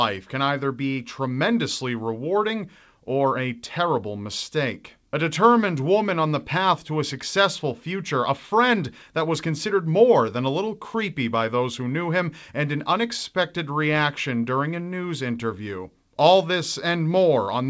life can either be tremendously rewarding or a terrible mistake. A determined woman on the path to a successful future, a friend that was considered more than a little creepy by those who knew him, and an unexpected reaction during a news interview. All this and more on